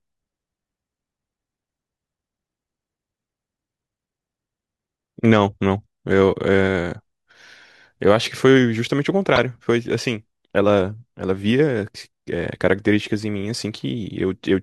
Não, não. Eu, é, eu acho que foi justamente o contrário. Foi assim, ela, ela via é, características em mim assim que eu, eu